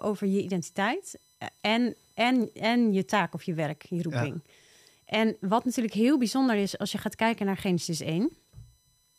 over je identiteit eh, en, en, en je taak of je werk, je roeping. En wat natuurlijk heel bijzonder is als je gaat kijken naar Genesis 1,